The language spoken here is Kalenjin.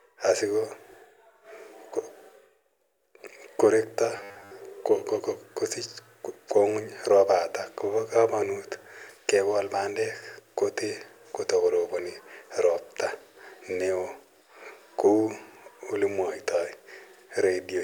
asiko rekta kosich kwa ng'uny ropatak ko pa kamanut kekol pandek kote ko takoroponi ropta ne oo kou ole mwaitai redioit.